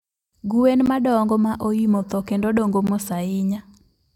Gwen madongo ma oimo tho kendo dongo mos ainya.